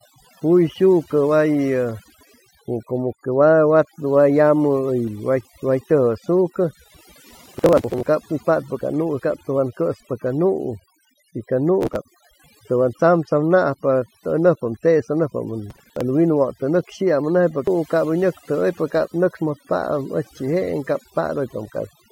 juyshucu way cumu que llamu way tujushucu pe tuwan cumu cap uy patpa ca nu'u cab tuwan cuspa ca nu'u y ca nu'u tuwan tsamtsamnajpa u nucspaam tesa win wutu nucshiam u numjypa nu'u cab nucsmutpa uchi jee cap paduypa